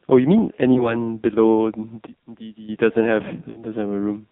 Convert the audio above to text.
oh you mean anyone below d_d doesn't have doesn't have a room